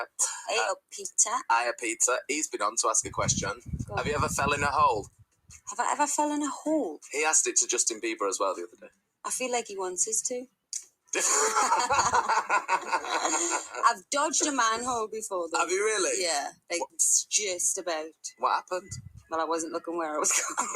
Hey, oh, uh, Peter. Hiya, Peter. He's been on to ask a question. Have you ever fell in a hole? Have I ever fell in a hole? He asked it to Justin Bieber as well the other day. I feel like he wants us to. I've dodged a manhole before though. Have you really? Yeah, like What- just about. What happened? Well, I wasn't looking where I was going.